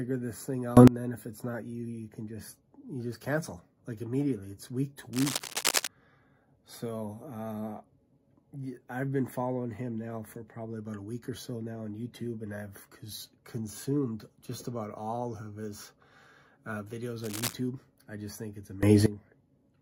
figure this thing out. And then if it's not you, you can just, you just cancel like immediately. It's week to week. So, uh, I've been following him now for probably about a week or so now on YouTube, and I've consumed just about all of his uh, videos on YouTube. I just think it's amazing.